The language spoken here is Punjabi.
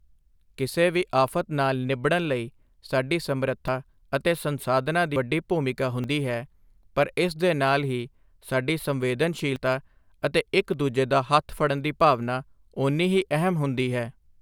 ਕਿਸੇ ਵੀ ਆਫ਼ਤ ਨਾਲ ਨਿੱਬੜਣ ਲਈ ਸਾਡੀ ਸਮਰੱਥਾ ਅਤੇ ਸੰਸਾਧਨਾਂ ਦੀ ਵੱਡੀ ਭੂਮਿਕਾ ਹੁੰਦੀ ਹੈ ਪਰ ਇਸ ਦੇ ਨਾਲ ਹੀ ਸਾਡੀ ਸੰਵੇਦਨਸ਼ੀਲਤਾ ਅਤੇ ਇੱਕ ਦੂਜੇ ਦਾ ਹੱਥ ਫੜਨ ਦੀ ਭਾਵਨਾ ਓਨੀ ਹੀ ਅਹਿਮ ਹੁੰਦੀ ਹੈ।